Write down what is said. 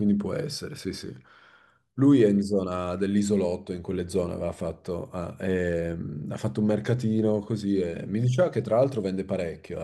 quindi può essere, sì sì. Lui è in zona dell'isolotto, in quelle zone aveva fatto, ah, ehm, ha fatto un mercatino così e mi diceva che tra l'altro vende parecchio,